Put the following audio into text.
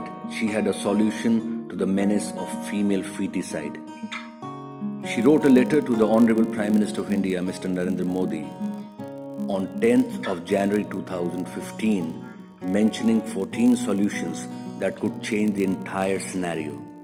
she had a solution to the menace of female feticide. She wrote a letter to the Honorable Prime Minister of India, Mr. Narendra Modi, on 10th of January 2015, mentioning 14 solutions that could change the entire scenario.